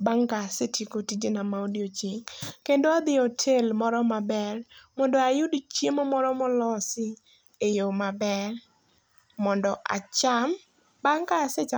bang' ka asetieko tijena mag odiochieng'. Kendo adhi e otel moro maber, mondo ayud chiemo moro molosi, e yo maber, mondo acham. Bang' ka asechamo